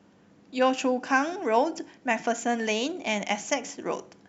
Yio Chu Kang Road MacPherson Lane and Essex Road